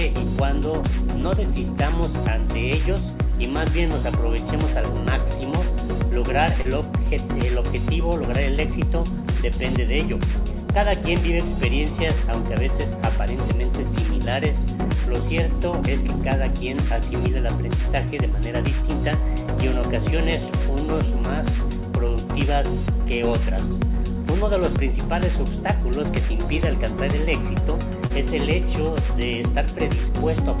y cuando no desistamos ante ellos y más bien nos aprovechemos al máximo, Lograr el, objetivo, lograr el éxito, depende de ello. Cada quien vive experiencias, aunque a veces aparentemente similares. Lo cierto es que cada quien asimila el aprendizaje de manera distinta y en ocasiones unos más productivas que otras. Uno de los principales obstáculos que te impide alcanzar el éxito es el hecho de estar predispuesto a